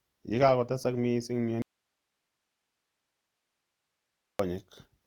Yekakotesak mising mionitok konyek